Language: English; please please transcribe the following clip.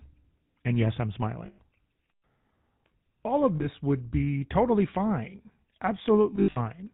And yes, I'm smiling all of this would be totally fine, absolutely fine,